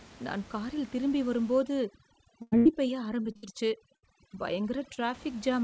நான் காரில் திரும்பி வரும்போது, மழை பெய்ய ஆரம்பிச்சிருச்சு. பயங்கர டிராஃபிக் ஜாம்